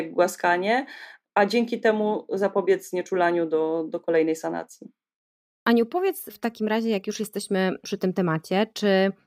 jak głaskanie, a dzięki temu zapobiec znieczulaniu do, do kolejnej sanacji. Aniu, powiedz w takim razie, jak już jesteśmy przy tym temacie, czy